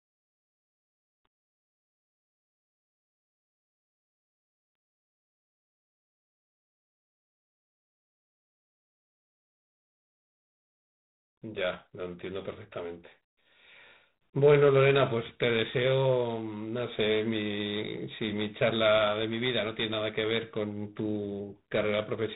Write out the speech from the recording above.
ya, lo entiendo perfectamente. Bueno, Lorena, pues te deseo, mm, no sé, mi, si mi charla de mi vida no tiene nada que ver con tu carrera